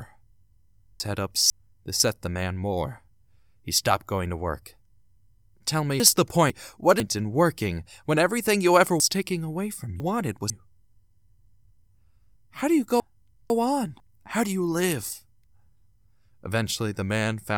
This had upset the man more. He stopped going to work. Tell me, what is the point in working when everything you ever wanted was taken away from you? How do you go on? How do you live? Eventually, the man